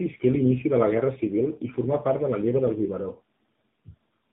visqué l'inici de la Guerra Civil i formà part de la lleva del biberó.